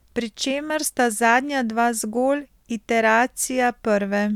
Pri čemer sta zadnja dva zgolj iteracija prve.